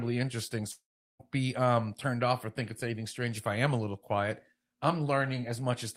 interesting. So be um turned off or think it's anything strange if I am a little quiet. I'm learning as much as